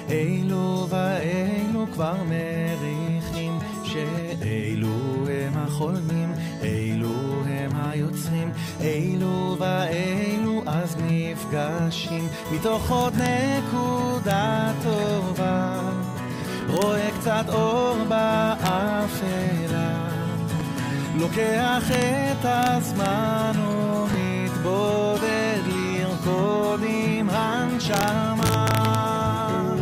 אילו ואילו כבר מריחים, שאילו הם החולמים, אילו הם היוצרים, אילו ואילו אז נפגשים, מתוך עוד נקודה טובה, רואה קצת אור באפלה, לוקח את הזמן הנשמה.